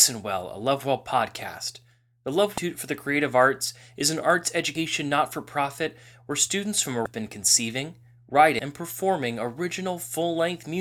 Listenwell, a Lovewell podcast. The Lovewell Institute for the Creative Arts is an arts education not for profit where students from been conceiving, writing, and performing original full length